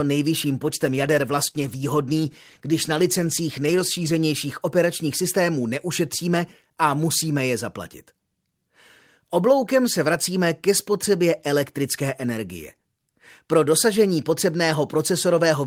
nejvyšším počtem jader vlastně výhodný, když na licencích nejrozšířenějších operačních systémů neušetříme a musíme je zaplatit? Obloukem se vracíme ke spotřebě elektrické energie. Pro dosažení potřebného procesorového